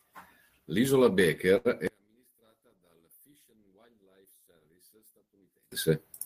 L'isola Baker è amministrata dal "Fish and Wildlife Service" Statunitense.